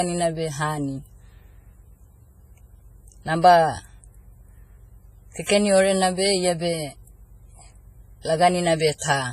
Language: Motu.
laganina beh hani. Number, kekeni orena beh iabe, laganina beh ta.